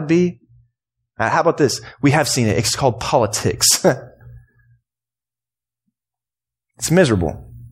would be? Uh, how about this? We have seen it. It's called politics. it's miserable.